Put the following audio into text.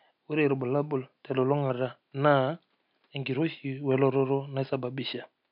Ore irbulabol telulung'ata naa enkiroshi welototo naisababisha.